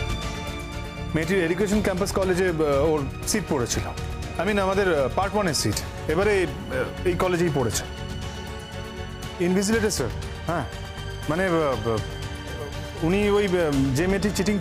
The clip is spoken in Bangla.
মেয়েটির এডুকেশন ক্যাম্পাস কলেজে ওর সিট পড়েছিল আই মিন আমাদের পার্ট ওয়ানের সিট এবারে এই কলেজেই পড়েছে ইনভিজিলেটেড স্যার হ্যাঁ মানে উনি ওই যে মেয়েটি চিটিং